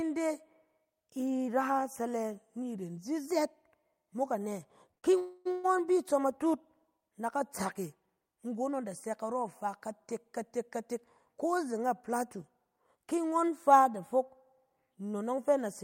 ide, i ra sele ni rèn zizɛɛt, mok anɛ?, ki ngɔn bi tsɔm atut, na tsak e, nggon ngɔn da sɛ karɔ ifa katek, katek, katek, ko zeng na plato. Ki ngɔn fa da fok, nnon ɔng fɛ na se